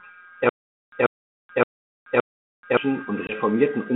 Er österreichischen und reformierten